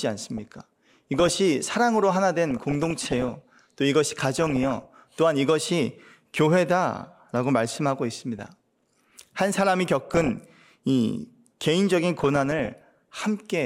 않습니까? 이것이 사랑으로 하나 된 공동체요. 또 이것이 가정이요. 또한 이것이 교회다라고 말씀하고 있습니다. 한 사람이 겪은 이 개인적인 고난을 함께